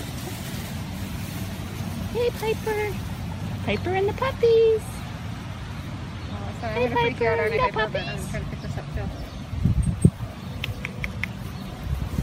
Hey, Piper. Piper and the puppies. Oh, sorry, hey, Piper. you got Piper, puppies?